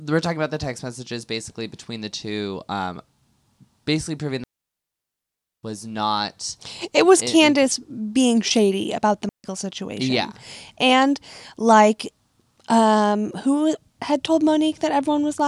we're talking about the text messages basically between the two, um, basically proving was not. It was it, Candace being shady about the Michael situation. Yeah, and like, um, who had told Monique that everyone was